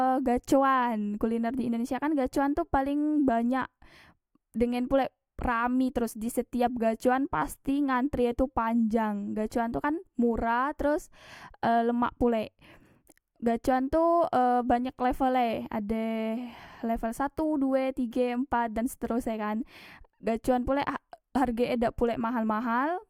gacoan kuliner di indonesia kan gacoan tu paleng banyak dengen pulek rami terus di setiap gacoan pasti ngantri e tu panjang gacoan tu kan murah teros e lemak pulek gacoan tu banyak level e ade level satu due tige empat dan seterus e kan gacoan pulek hak hargoe pulek dak mahal mahal